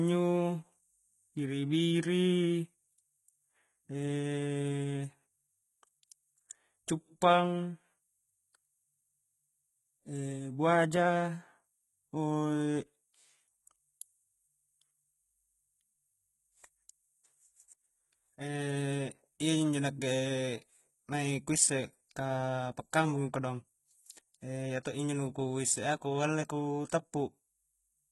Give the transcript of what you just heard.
pannyu, biri biri, cuppang, buaja, iyajinjo nakke mae ku isse ka pak i kodong, iya toji injo nuku isse a ku alle ku tappu